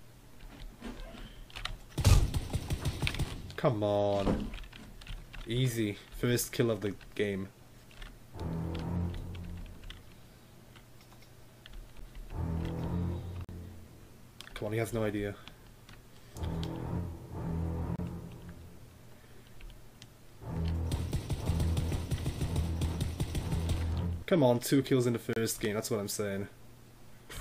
Come on. Easy. First kill of the game. Come on, he has no idea. Come on, two kills in the first game, that's what I'm saying.